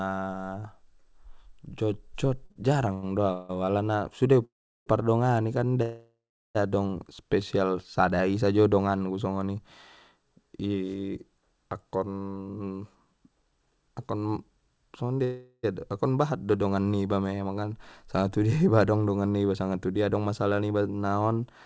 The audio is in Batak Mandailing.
na, jojot jarang do au alana sude u pardongan kan inda dong spesial sada i sajo donganku songoni i akkon sondia do akkon bahat do dongan niba memang kan sanga tudia iba adong dongan niba sanga tudia adong masalah niba na on